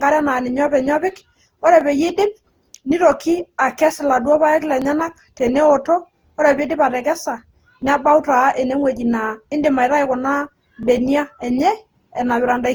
enkare neitoki akes paa ketumoki taa